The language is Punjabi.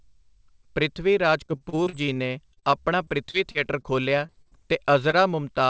ਪ੍ਰਿਥਵੀ ਰਾਜ ਕਪੂਰ ਜੀ ਨੇ ਆਪਣਾ ਪ੍ਰਿਥਵੀ-ਥੀਏਟਰ ਖੋਲ੍ਹਿਆ, ਤੇ ਅਜ਼ਰਾ ਮੁਮਤਾਜ਼